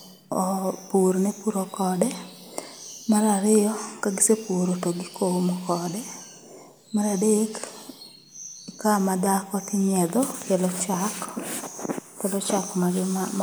pur ne puro kode. Marariyo, kagisepuro to gikomo kode. Maradek, ka madhako tinyiedho kelo chak, kelo chak